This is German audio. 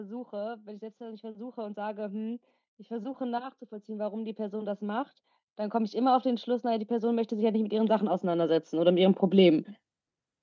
versuche, wenn ich selbst wenn ich versuche und sage, hm, ich versuche nachzuvollziehen, warum die Person das macht, dann komme ich immer auf den Schluss, naja, die Person möchte sich ja nicht mit ihren Sachen auseinandersetzen oder mit ihrem Problem.